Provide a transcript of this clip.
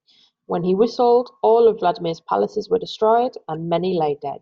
When he whistled all of Vladimir's palaces were destroyed and many lay dead.